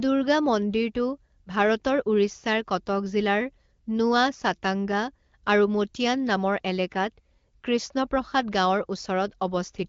দুৰ্গা মন্দিৰটো ভাৰতৰ উৰিষ্যাৰ কটক জিলাৰ নুৱা ছাটাঙ্গা আৰু মোটিয়ান নামৰ এলেকাত কৃষ্ণপ্ৰসাদ গাঁৱৰ ওচৰত অৱস্থিত।